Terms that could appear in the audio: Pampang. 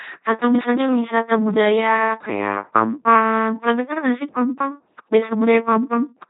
Atau misalnya wisata budaya kayak Pampang. Pernah dengar nggak sih Pampang? Desa budaya Pampang?